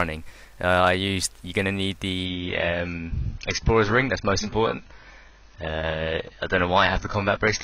running. Uh, I used, you're going to need the um, Explorer's Ring, that's most important. Uh, I don't know why I have the combat bracelet